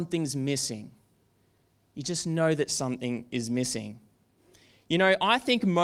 something's missing. You just know that something is missing. You know, I think